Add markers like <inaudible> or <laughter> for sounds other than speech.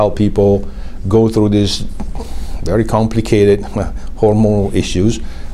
help people go through these very complicated <laughs> hormonal issues